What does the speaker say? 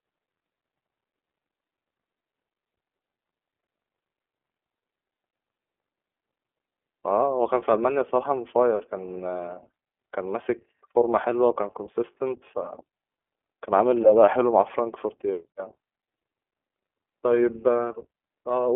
اه هو كان في المانيا الصراحه منفاير كان آه، كان ماسك فورمه حلوه وكان كونسيستنت فكان عامل اداء حلو مع فرانكفورت يعني طيب اه آه،